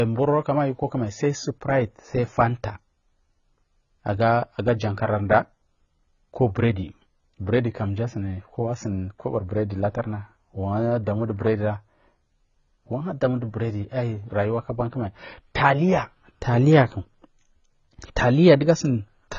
mbororo ayu cooke mai sai suprite sai fanta aga jankari ko brede brede kan mji kam kowa asuni brede latarna wagu adamu du bred era wagu adamu du bred era aiyi rayuwa ku abanku taliya taliyaku du gu asun